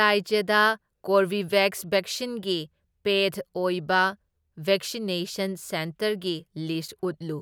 ꯔꯥꯏꯖ꯭ꯌꯗ Corbevax ꯚꯦꯛꯁꯤꯟꯒꯤ ꯄꯦꯗ ꯑꯣꯏꯕ ꯚꯦꯛꯁꯤꯅꯦꯁꯟ ꯁꯦꯟꯇꯔꯒꯤ ꯂꯤꯁ ꯎꯠꯂꯨ꯫